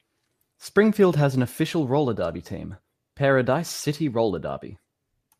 Springfield has an official roller derby team: Pair O Dice City Roller Derby.